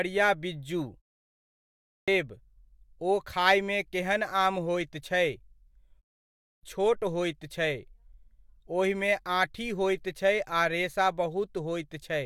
सुपड़िया बिज़्जू? देब, ओ खायमे केहन आम होइत छै? छोट होइत छै, ओहिमे आँठी होइत छै आ रेशा बहुत होइत छै।